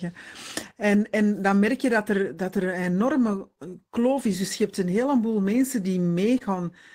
En, en dan merk je dat er, dat er een enorme kloof is. Dus je hebt een heleboel mensen die meegaan,